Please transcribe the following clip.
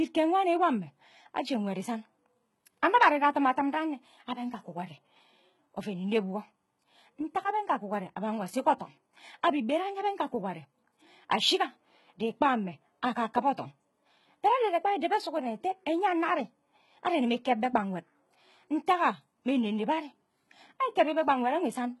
idit ke wani kwan mme aje nkwe isan anno mbe are she adim adim ran ye abe nja akogore oven ineb wo ntak abe nja akugore amang wo ase ge odom anno igbe enwe abe nja akugore ashiga ikpa gha mme agbe akiba odom but ari ire kpa k idem be sughuren atek kana enyano an ari igimi ikeb be kpa nkwe ntak gha mme eneneb ari ikeb bebe kpa nkwed enwe iba